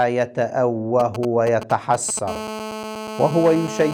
يتأوه ويتحسر وهو